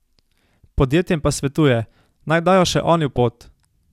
Podjetjem pa svetuje: 'Naj dajo še oni v pobot.